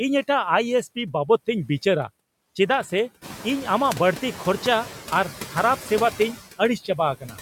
ᱤᱧ ᱮᱴᱟᱜ ᱟᱭ ᱮᱥ ᱯᱤ ᱵᱟᱵᱚᱫ ᱛᱤᱧ ᱵᱤᱪᱟᱹᱨᱟ ᱪᱮᱫᱟᱜ ᱥᱮ ᱤᱧ ᱟᱢᱟᱜ ᱵᱟᱹᱲᱛᱤ ᱠᱷᱚᱨᱪᱟ ᱟᱨ ᱠᱷᱟᱨᱟᱵ ᱥᱮᱵᱟ ᱛᱤᱧ ᱟᱹᱲᱤᱥ ᱪᱟᱵᱟ ᱟᱠᱟᱱᱟ ᱾